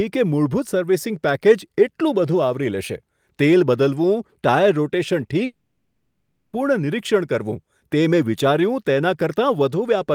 કે મૂળભૂત servicing package એટલું બધું આવરી લેશે તેલ બદલવું, ટાયર રોટેશન ઠીક સંપૂર્ણ નિરીક્ષણ કરવું. તે મેં વિચાર્યું તેના કરતાં વધુ વ્યાપક